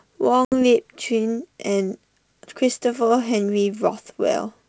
Wong Lip Chin and Christopher Henry Rothwell